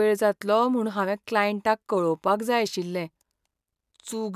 वेळ जातलो म्हूण हांवें क्लायंटाक कळोवपाक जाय आशिल्लें, चूक